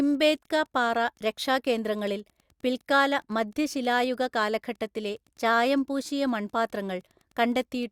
ഭിംബേത്ക പാറ രക്ഷാകേന്ദ്രങ്ങളില്‍ പിൽക്കാല മധ്യശിലായുഗ കാലഘട്ടത്തിലെ ചായം പൂശിയ മൺപാത്രങ്ങൾ കണ്ടെത്തിയിട്ടുണ്ട്.